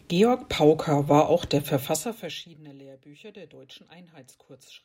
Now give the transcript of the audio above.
Georg Paucker war auch der Verfasser verschiedener Lehrbücher der Deutschen Einheitskurzschrift.